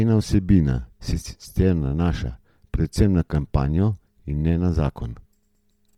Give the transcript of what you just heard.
vsebina se sicer nanaša predvsem na kampanjo in ne na zakon.